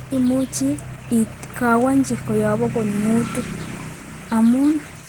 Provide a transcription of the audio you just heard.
imuchi ikowonchi koyob okot mutu amun